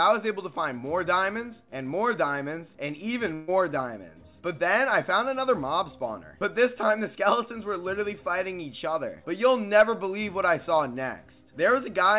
I was able to find more diamonds and more diamonds and even more diamonds. But then I found another mob spawner. But this time the skeletons were literally fighting each other. But you'll never believe what I saw next. There was a guy